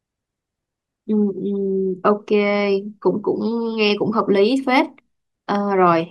Ừ, ừ, ok cũng cũng nghe cũng hợp lý phết Ờ, rồi